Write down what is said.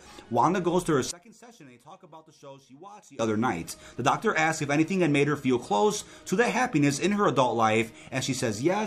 Wanda goes to her second session and they talk about the show she watched the other night. The doctor asks if anything had made her feel close to that happiness in her adult life, and she says yes,